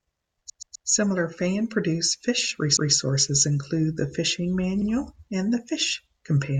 Similar fan-produced Phish resources include "The Phishing Manual" and "The Phish